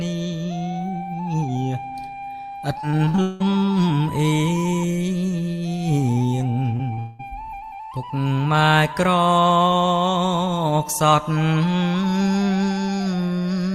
នាឥតលំអៀងពុកម៉ែក្រខ្សត់